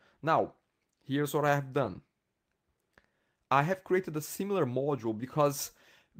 Now, here's what I have done. I have created a similar module because